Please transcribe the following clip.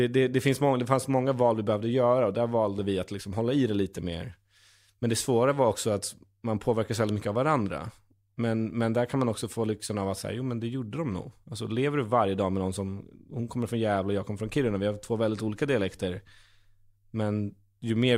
Det, det, det, finns många, det fanns många val vi behövde göra och där valde vi att liksom hålla i det lite mer. Men det svåra var också att man påverkas väldigt mycket av varandra. Men, men där kan man också få lyxen av att säga, jo men det gjorde de nog. Alltså lever du varje dag med någon som, hon kommer från Gävle och jag kommer från Kiruna, vi har två väldigt olika dialekter. Men ju mer